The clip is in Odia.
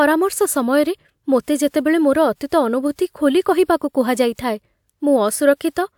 ପରାମର୍ଶ ସମୟରେ, ମୋତେ ଯେତେବେଳେ ମୋର ଅତୀତ ଅନୁଭୂତି ଖୋଲି କହିବାକୁ କୁହାଯାଇଥାଏ, ମୁଁ ଅସୁରକ୍ଷିତ